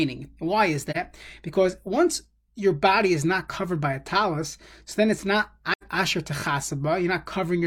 remaining. Why is that? Because once your body is not covered by a talus, so then it's not asher techasaba, you're not covering